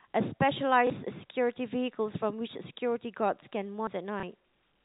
a specialised security vehicles from which security guards can monitor at night